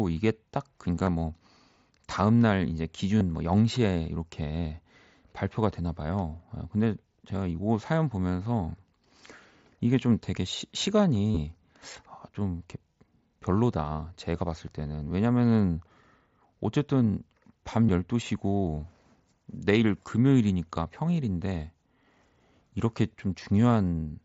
이게 딱 그러니까 뭐 다음 날 이제 기준 뭐 0시에 이렇게 발표가 되나 봐요. 예, 근데 제가 이거 사연 보면서 이게 좀 되게 시, 시간이 좀 이렇게 별로다. 제가 봤을 때는. 왜냐면은 어쨌든 밤 12시고 내일 금요일이니까 평일인데 이렇게 좀 중요한